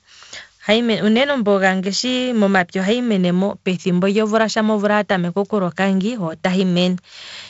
unene omboga ngaashi, momapya oha hi mene pethimbo lyomvula, omvula ngaa shi tahi tameke okuloka ngii, ho otahi mene,